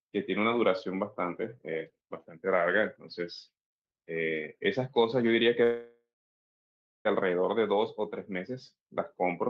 que tiene una duración bastante. eh, bastante larga. Entonces, eh, esas cosas yo diría que alrededor de dos o tres meses las compro,